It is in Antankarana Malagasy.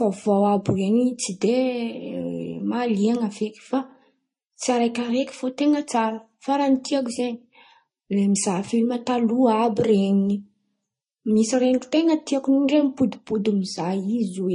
fa vaovao àby iren̈y tsy de mahalian̈a feky fa tsiraikiaraiky fo ten̈a tsara. Fa raha ny ten̈a tiako zen̈y le mizaha filma taloha àby iren̈y. Misy ren̈iko ten̈a tiako ndray mipodipody mizaha izy oe